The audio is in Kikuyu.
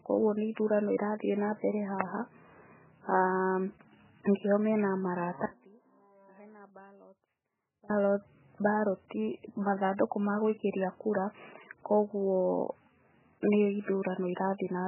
Koguo nĩ ithurano irathiĩ na mbere haha, nĩkĩo mena maratathi na hena ballots, ballot, mathandũkũ ma gũikĩria kura, koguo nĩ ithurano irathiĩ na